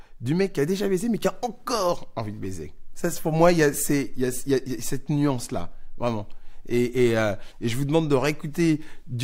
du mec qui a déjà baisé mais qui a encore envie de baiser. Ça, pour moi, il y il y a cette nuance-là, vraiment. Euh, et, je vous demande de réécouter du